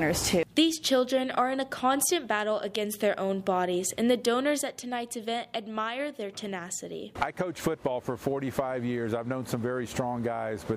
donors too these children are in a constant battle against their own bodies, and the donors at tonight's event admire their tenacity. I coach football for 45 years. I've known some very strong guys, but